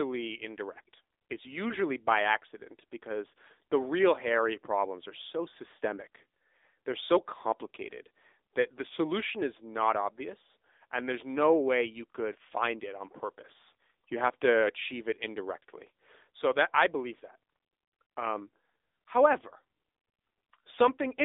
indirect. It's usually by accident because the real hairy problems are so systemic, they're so complicated that the solution is not obvious and there's no way you could find it on purpose. You have to achieve it indirectly. So that I believe that. Um, however, something